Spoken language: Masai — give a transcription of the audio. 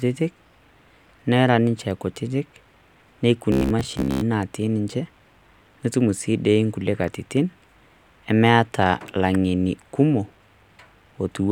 kutitik nera ninje kutitik nakunyi mashinini natii ninje netum sii nkulie katitin, nemeta lang'eni kumo,k otiuoo